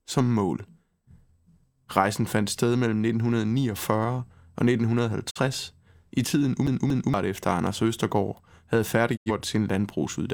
som mål. Rejsen fandt sted mellem 1949 og 1950, i tiden umiddelbart efter Anders Østergaard havde færdiggjort sin landbrugsuddannelse.